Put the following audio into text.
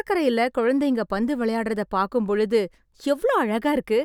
கடற்கரைல குழந்தைங்க பந்து விளையாடறத பார்க்கும் பொழுது எவ்வளோ அழகா இருக்கு